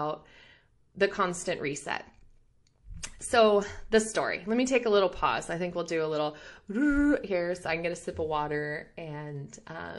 the constant reset so the story let me take a little pause i think we'll do a little here so i can get a sip of water and um,